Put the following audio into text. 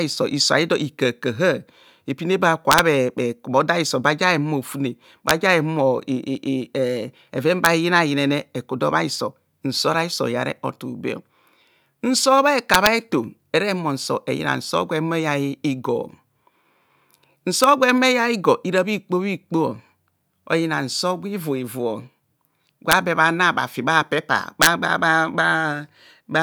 hiso hiso a'hido hika ha ka ha bhepine baka bheku bhoda hiso baja bhe humo ofune baja bhe huma bheven ba bhe yinayinere bheku do bha hiso nsor a'hiso yare odu be nsor gwehumor eyai igor. nsor gwelu mo eyai igor ora bhikpo bhikpo oyina nsor gwa ivuiviu gwa be bhana bha vi bha pepa gwa be bha